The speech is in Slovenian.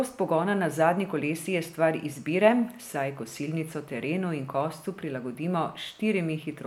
pogona na zadnji kolesi je stvar izbire, saj kosilnico terenu in koscu prilagodimo s štirimi